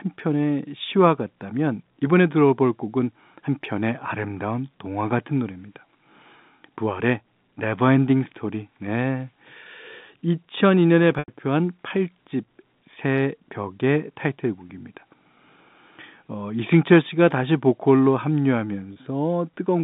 한편의 시와 같다면 이번에 들어볼 곡은 한편의 아름다운 동화 같은 노래입니다. 부활의 네버엔딩 스토리. 네. 2002년에 발표한 8집 새벽의 타이틀곡입니다. 어, 이승철 씨가 다시 보컬로 합류하면서 뜨거운